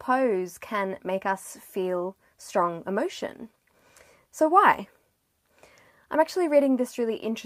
pose can make us feel strong emotion. So, why? I'm actually reading this really